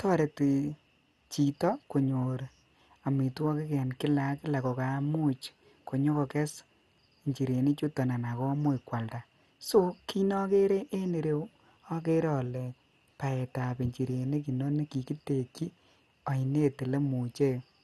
taretii chitoo amitwagiik en kila ak kila kakamuuch kokes injirenik chutoon anan komuuch koalda ko kit nagere en ireuu agere ale baet ab injerenik inoni kikitekyii ainet olemuche